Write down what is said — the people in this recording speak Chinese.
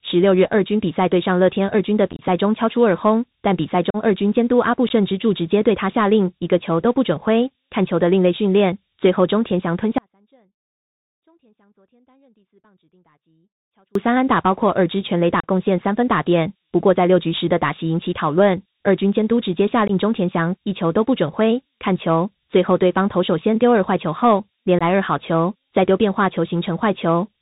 十六日二军比赛对上乐天二军的比赛中敲出二轰，但比赛中二军监督阿布胜之助直接对他下令，一个球都不准挥看球的另类训练。最后中田祥吞下三安打，包括二支全垒打，贡献三分打点。不过在六局时的打席引起讨论，二军监督直接下令中田祥一球都不准挥看球。最后，对方投手先丢二坏球，后连来二好球，再丢变化球形成坏球，